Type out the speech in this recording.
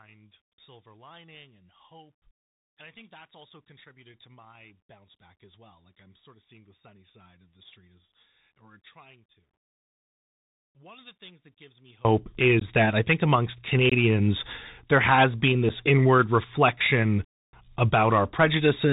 find silver lining and hope. And I think that's also contributed to my bounce back as well. Like I'm sort of seeing the sunny side of the street as or trying to. One of the things that gives me hope is that I think amongst Canadians there has been this inward reflection about our prejudices